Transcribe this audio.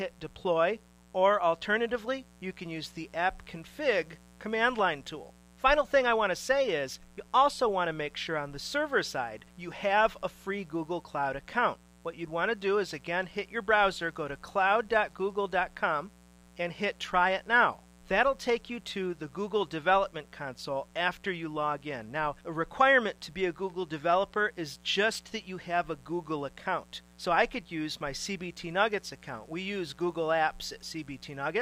hit deploy, or alternatively, you can use the app config command line tool. Final thing I want to say is you also want to make sure on the server side you have a free Google Cloud account. What you'd want to do is again hit your browser, go to cloud.google.com, and hit try it now. That'll take you to the Google Development Console after you log in. Now, a requirement to be a Google developer is just that you have a Google account. So I could use my CBT Nuggets account. We use Google Apps at CBT Nuggets.